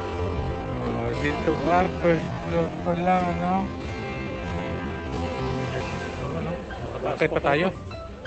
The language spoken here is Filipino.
Oh, dito ba? First floor pa lang, ano? Ano? Okay pa tayo?